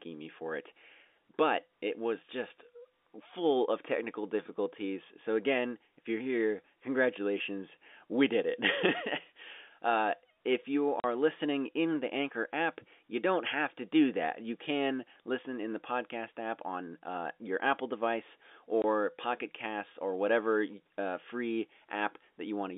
me for it. But it was just full of technical difficulties. So, again, if you're here, congratulations, we did it. uh, if you are listening in the Anchor app, you don't have to do that. You can listen in the podcast app on uh, your Apple device or Pocket Casts or whatever uh, free app that you want to